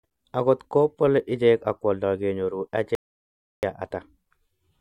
Ago kot go pole ichek ag kwoldo kenyoru echek ata?